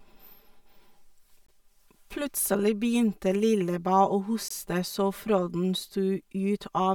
Plutselig begynte Lillebæ å hoste så fråden stod ut